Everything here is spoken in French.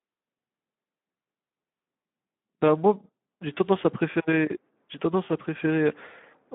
Bah, moi, j'ai tendance à préférer, j'ai tendance à préférer